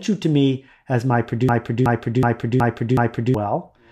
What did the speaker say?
you to me as my producer. well